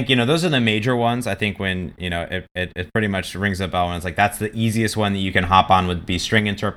you know those are the major ones. I think when you know it, it, it pretty much rings a bell and it's like that's the easiest one that you can hop on would be string